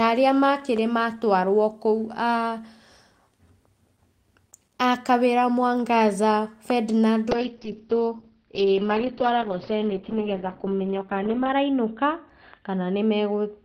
ta arĩa makĩrĩ matwarwo kũu, a Kawĩra Mwangaza, Ferdinard Waititũ, ĩĩ magĩtwaragwo senate nĩgetha kũmenywo kana nĩ marainũka kana nĩ